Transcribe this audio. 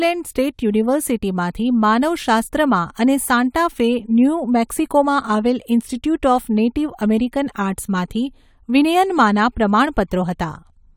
Portland State યુનિવર્સિટીમાંથી માનવશાસ્ત્રમાં અને સાન્ટા ફે, ન્યૂ મેક્સિકોમાં આવેલ ઈન્સ્ટિટ્યૂટ ઑફ નેટિવ અમેરિકન આર્ટ્સમાંથી વિનયનમાંનાં પ્રમાણપત્રો હતાં